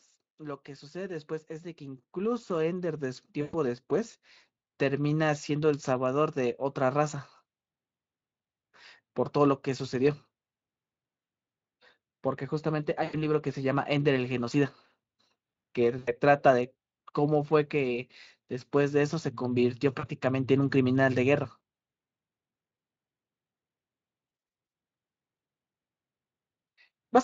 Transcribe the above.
lo que sucede después es de que incluso Ender des- tiempo después termina siendo el salvador de otra raza por todo lo que sucedió, porque justamente hay un libro que se llama Ender el Genocida, que retrata de cómo fue que después de eso se convirtió prácticamente en un criminal de guerra.